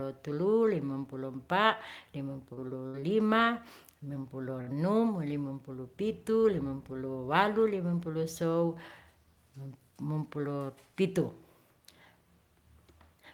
tulu'u, limampolo pa', limampolo lima, limampolo num, limampolo pitu, limampolo walu, limampolo sou, mampulo pitu,